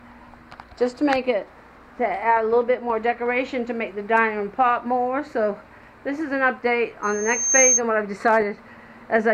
just to make it to add a little bit more decoration to make the dining room pop more so this is an update on the next phase and what I've decided as I